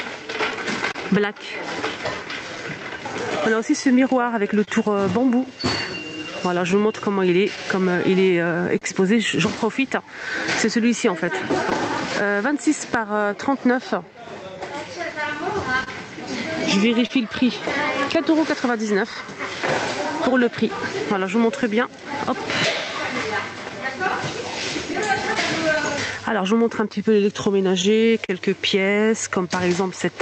Black. On a aussi ce miroir avec le tour euh, bambou. Voilà, je vous montre comment il est, comme euh, il est exposé. J'en profite. C'est celui-ci, en fait. 26 euh, par 39. Euh, je vérifie le prix. 4,99€ pour le prix. Voilà, je vous montre bien. Hop. Alors, je vous montre un petit peu l'électroménager, quelques pièces, comme par exemple cette